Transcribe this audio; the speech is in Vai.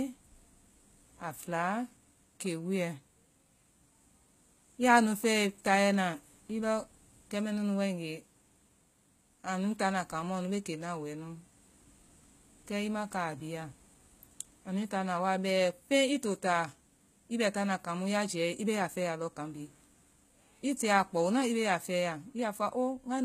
a fɛla kewuyɛ. yaa nu fɛɛe taayɛna i lɔ kɛ mɛa nunu waegee. anui taana kan mu, anu bee kenaa wɛɛ nu. kɛ i ma kaa bihi la. anui taana wa bɛɛ pen i to taa i bɛ taana kan mu i bɛ taana kanmu yaa jɛɛlee t beeya fɛɛya lɔ kan bihi i tiya a kpaonaa i beeya fɛɛya. i yaa fɔa ooo. ŋgee